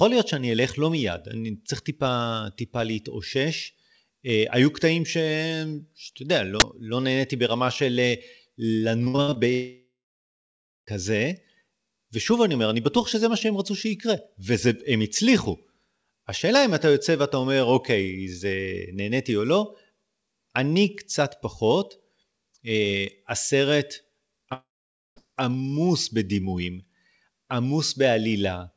להיות שאני אלך לא מיד, אני צריך טיפה, טיפה להתאושש. Uh, היו קטעים ש... שאתה יודע, לא, לא נהניתי ברמה של uh, לנוע באי כזה. ושוב אני אומר, אני בטוח שזה מה שהם רצו שיקרה, והם הצליחו. השאלה אם אתה יוצא ואתה אומר, אוקיי, זה נהניתי או לא, אני קצת פחות. אה, הסרט עמוס בדימויים, עמוס בעלילה,